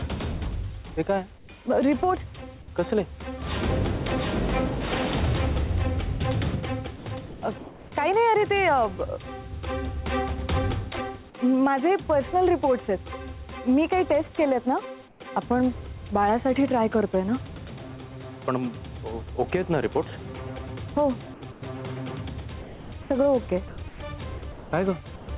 हे काय रिपोर्ट कसले अरे ते माझे पर्सनल रिपोर्ट्स आहेत मी काही टेस्ट केलेत ना आपण बाळासाठी ट्राय करतोय ना पण ओके आहेत ना रिपोर्ट्स हो सगळं ओके काय ग